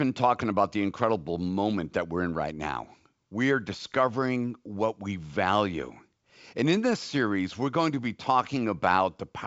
been talking about the incredible moment that we're in right now. We are discovering what we value. And in this series, we're going to be talking about the